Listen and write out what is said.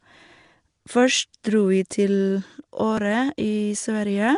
Først dro vi til Åre i Sverige.